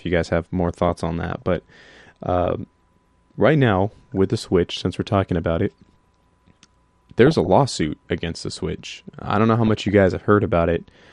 you guys have more thoughts on that. But uh, right now, with the Switch, since we're talking about it, there's a lawsuit against the Switch. I don't know how much you guys have heard about it,